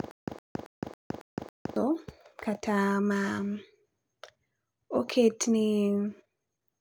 kata ma oket ni